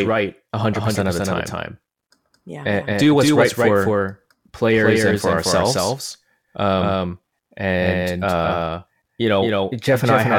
right hundred percent of the time. Yeah. Eh, do what's right for players and for ourselves. Um, and uh, you know, Jeff and